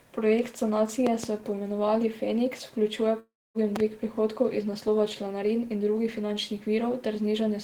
Projekt sanacije so poimenovali Feniks, vključuje drugim dvig prihodkov iz naslova članarin in drugih finančnih virov ter znižanje